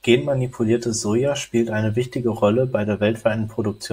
Genmanipuliertes Soja spielt eine wichtige Rolle bei der weltweiten Produktion